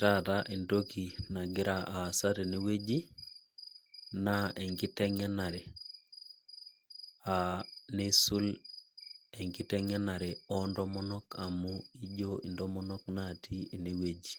taata entoki nagira aasa tenewueji na enkitengenare naa nisul enkitengenare ontomonok amu ino ninche natii enewueji